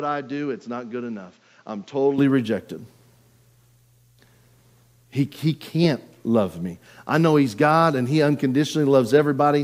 I do, it's not good enough. I'm totally rejected. He, he can't love me. I know He's God and He unconditionally loves everybody,